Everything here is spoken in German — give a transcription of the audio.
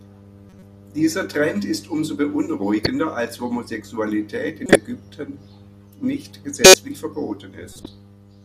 Dieser Trend ist umso beunruhigender, als Homosexualität in Ägypten nicht gesetzlich verboten ist.